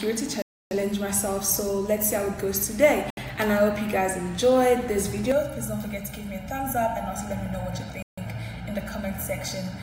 here to challenge myself. So let's see how it goes today. And I hope you guys enjoyed this video. Please don't forget to give me a thumbs up and also let me know what you think in the comment section